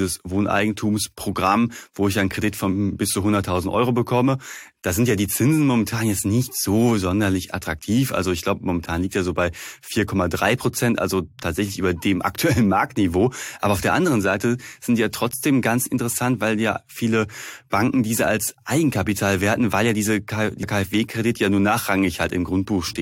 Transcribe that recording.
dieses Wohneigentumsprogramm, wo ich einen Kredit von bis zu 100.000 Euro bekomme. Da sind ja die Zinsen momentan jetzt nicht so sonderlich attraktiv. Also ich glaube, momentan liegt er so bei 4,3 Prozent, also tatsächlich über dem aktuellen Marktniveau. Aber auf der anderen Seite sind die ja trotzdem ganz interessant, weil ja viele Banken diese als Eigenkapital werten, weil ja diese, dieser KfW-Kredit ja nur nachrangig halt im Grundbuch steht.